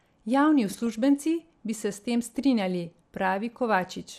Javni uslužbenci bi se s tem strinjali, pravi Kovačič.